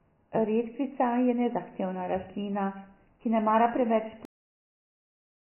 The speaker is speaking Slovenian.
Redkvica je nezahtevna rastlina, ki ne mara preveč